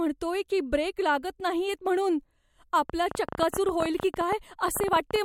म्हणतोय की ब्रेक लागत नाहीयेत म्हणून. आपला चक्काचूर होईल की काय असे वाटतेय